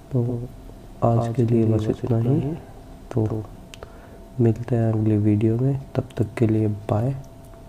तो आज के लिए बस इतना ही तो मिलते हैं अगले वीडियो में तब तक के लिए बाय